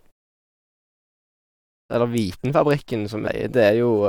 Eller Vitenfabrikken, som sier, det er jo...